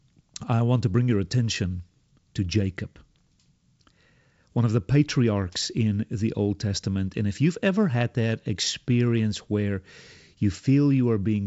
I want to bring your attention to Jacob, one of the patriarchs in the Old Testament. And if you've ever had that experience where you feel you are being